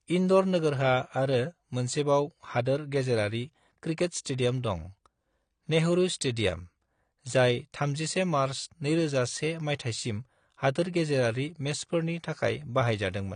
इंदौर नोगोरहा आरो मोनसेबाव हादोर-गेजेरारि क्रिकेट स्टेडियाम दं, "नेहरू स्टेडियाम", जाय 31 मार्च 2001 मायथायसिम हादोर-गेजेरारि मेचफोरनि थाखाय बाहायजादोंमोन।